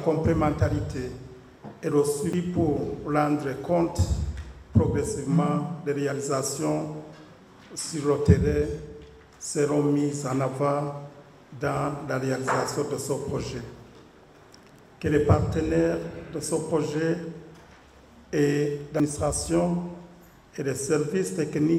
complémentarité et le suivi pour rendre compte progressivement des réalisations sur le terrain seront mises en avant dans la réalisation de ce projet. Que les partenaires de ce projet et l'administration et les services techniques